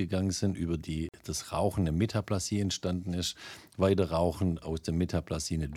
sind, über die, das Rauchen eine Metaplasie entstanden ist, weiter Rauchen aus der Metaplasie eine